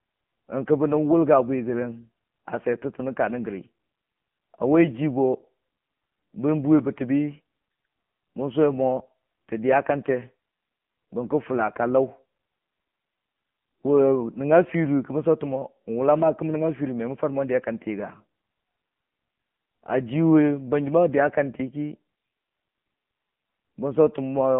yəngkə bənən wʊlga bwi gərəng a swetətən nən ka nən gəri. A wai ji bo bən bʊwe təty bi bənsʊwe mo tə diya kante bən kə fula ka lau, wʊ nəngnga firiyʊ kə bə sʊtən mo, wʊla ma ki mən nəngnga firiyəngme mən farə mo diya kanti ga? A jiwe hanjim a diya kantiki bə sʊtən